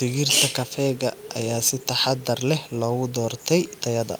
Digirta kafeega ayaa si taxadar leh loogu doortay tayada.